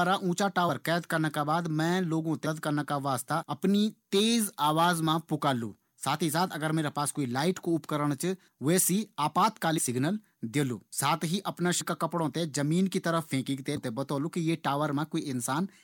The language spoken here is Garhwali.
द्वारा ऊंचा टावर मा कैद करना का बाद मैं लोगो मदद करना का वास्ता अपनी तेज आवाज मा पुकारलु। साथ ही साथ आगर मेरा पास कुई लाइट कू उपकरण च वी सी आपातकालीन सिग्नल देलु। साथ ही अपना का कपड़ों थें जमीन की तरफ फेंकिक थें थें बतोलु कि यी टॉवर मा कुई